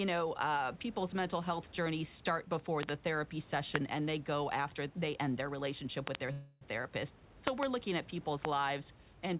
know uh, people's mental health journeys start before the therapy session and they go after they end their relationship with their therapist. So we're looking at people's lives and